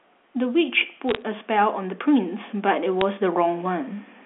the witch put a spell on the prince but it was the wrong one